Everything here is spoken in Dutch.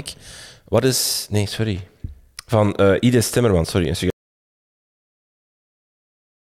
Wat is... Nee, sorry. Van uh, Ides Timmerman, sorry, een suggestie